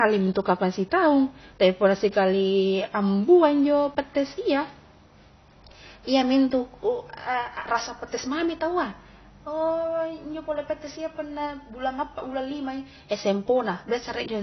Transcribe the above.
mento kpang sitaung, tapi punna sikali ambua injo pattes iya, iyamintu ak-akrasa pettes mami taua, injo pole pettes iya punna bulang appa, bulang limai, sempona, biasa riek injo